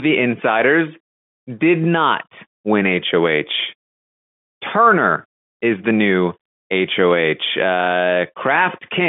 the insiders did not win HOH. Turner is the new HOH. Uh, Craft